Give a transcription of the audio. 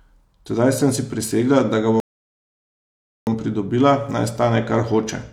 Tedaj sem si prisegla, da ga bom pridobila, naj stane, kar hoče.